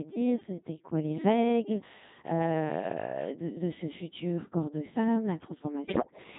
dire, c'était quoi les règles, euh, de, ce futur corps de femme, la transformation.